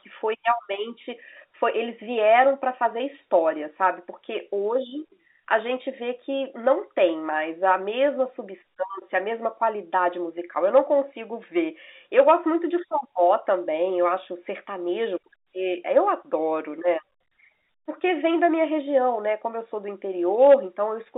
que foi realmente, foi, eles vieram para fazer história, sabe? Porque hoje a gente vê que não tem mais a mesma substância a mesma qualidade musical. Eu não consigo ver. Eu gosto muito de forró também, eu acho sertanejo, porque eu adoro, né? Porque vem da minha região, né? Como eu sou do interior, então eu